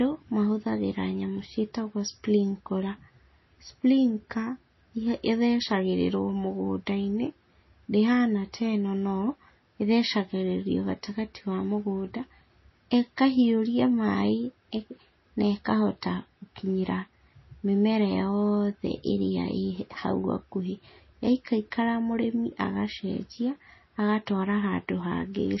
mahũthagĩra nyamũ cietagwo sprinkler, sprinker ĩthecagĩrĩrwo mũgũna inĩ ndĩ hana ta ino no ĩthecagĩrĩrio gatĩ gatĩ wa mũgũnda ĩkahiũria maĩ na ĩkahota gũkinyĩra mĩmera yothe ĩrĩa ĩ haũ hakũhe, yaikara kara mũrĩmi agacenjia agatwara handũ hagĩ